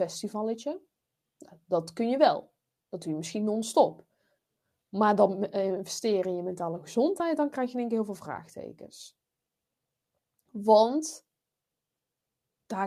festivalletje. Nou, dat kun je wel. Dat doe je misschien non-stop. Maar dan eh, investeren in je mentale gezondheid, dan krijg je denk ik heel veel vraagtekens. Want daar